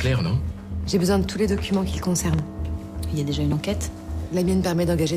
clair, non J'ai besoin de tous les documents qui le concernent. Il y a déjà une enquête La mienne permet d'engager